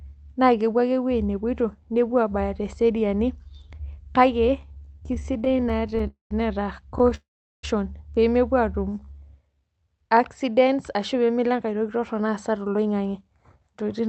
naa kepuo ake ewuei nepoito nepuo aaabaya teseriani kake keeisidai naa teneeta caution peemepuo aatum accidents ashuu peemelo enkae toki torono aasa toloingange intokitin